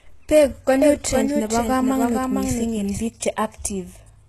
beek konutrient nebo kamanut missing en biik cheactive